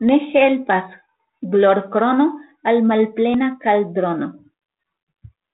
Ne helpas glorkrono al malplena kaldrono.